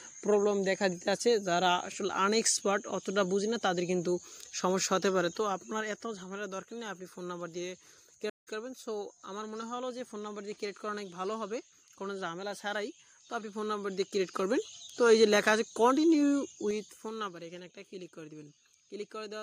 problem দেখা দিতে আছে যারা আসলে আনএক্সপার্ট অতটা বুঝি না তাদের কিন্তু সমস্যা হতে পারে তো আপনার এত ঝামেলার দরকার নেই আপনি ফোন নাম্বার দিয়ে ক্রিয়েট করবেন সো আমার মনে হলো যে ফোন নাম্বার দিয়ে ক্রিয়েট করা অনেক ভালো হবে কোনো ঝামেলা ছাড়াই তো আপনি ফোন নাম্বার দিয়ে ক্রিয়েট করবেন তো এই যে লেখা আছে কন্টিনিউ উইথ ফোন নাম্বার এখানে একটা ক্লিক করে দেবেন ক্লিক করে দেওয়ার